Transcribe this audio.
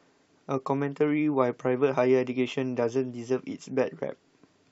a commentary why private higher education doesn't deserve its bad rep